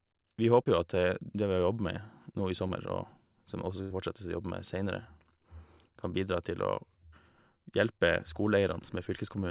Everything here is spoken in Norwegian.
vi håper jo at det vi har jobba med nå i sommer og som også skal fortsettes å jobbe med seinere, kan bidra til å hjelpe skoleeierne, som er fylkeskommunen,